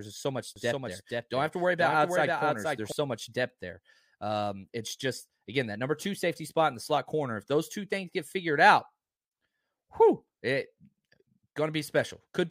There's so much depth there. Don't have to worry about outside corners. There's so much depth there. Um, it's just, again, that number two safety spot in the slot corner. If those two things get figured out, whoo, it going to be special. Could